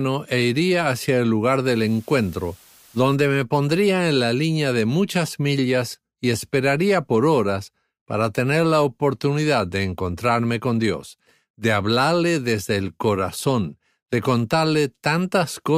e iría hacia el lugar del encuentro, donde me pondría en la línea de muchas millas y esperaría por horas para tener la oportunidad de encontrarme con Dios, de hablarle desde el corazón, de contarle tantas